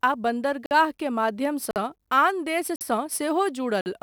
आ बन्दरगाह के माध्यमसँ आन देशसँ सेहो जुड़ल